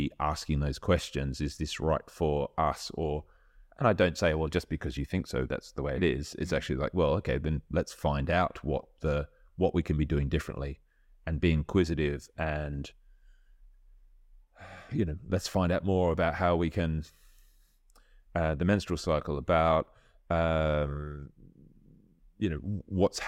asking those questions: Is this right for us? Or, and I don't say, well, just because you think so, that's the way it is. It's mm. actually like, well, okay, then let's find out what the what we can be doing differently, and be inquisitive, and you know, let's find out more about how we can uh, the menstrual cycle, about um, you know what's